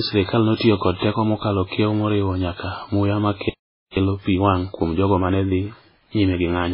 sirkal notiyo kod teko mokalo kiewo moriwo nyaka muya ma kelo pi wang’ kuom jogo ma ne odhi nyime gi ng’anjo.